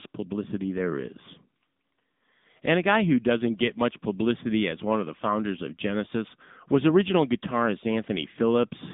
publicity there is. And a guy who doesn't get much publicity as one of the founders of Genesis was original guitarist Anthony Phillips,